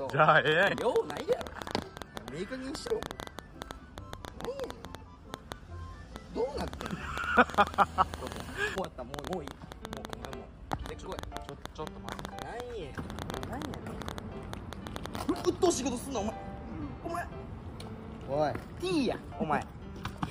とじゃあええやんようないやろ明確にしろ何やんどうなってんの もうったもうもういいもうお前もう絶好やちょちょっと待って何や何やねうっとうしいことすんなお前、うお前おい T やお前